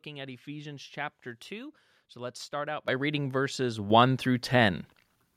looking at Ephesians chapter 2. So let's start out by reading verses 1 through 10.